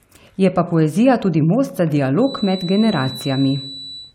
Je pa poezija tudi most za dialog med generacijami.